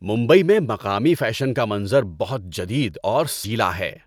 ممبئی میں مقامی فیشن کا منظر بہت جدید اور سجیلا ہے۔